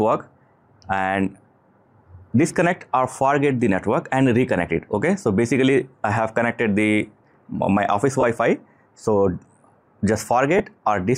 network and disconnect or forget the network and reconnect it okay so basically I have connected the my office Wi-Fi so just forget or